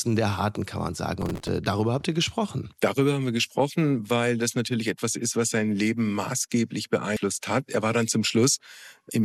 der Harten, kann man sagen. Und äh, darüber habt ihr gesprochen. Darüber haben wir gesprochen, weil das natürlich etwas ist, was sein Leben maßgeblich beeinflusst hat. Er war dann zum Schluss